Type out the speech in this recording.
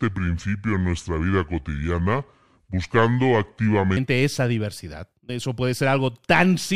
principio en nuestra vida cotidiana buscando activamente esa diversidad. Eso puede ser algo tan